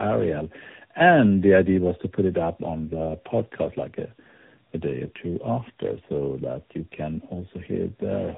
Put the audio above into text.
Ariel. And the idea was to put it up on the podcast like a, a day or two after so that you can also hear it there